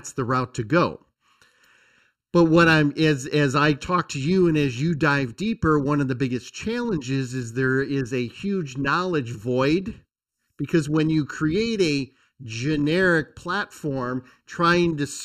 the route to go. But what I'm as as I talk to you and as you dive deeper, one of the biggest challenges is there is a huge knowledge void because when you create a generic platform trying to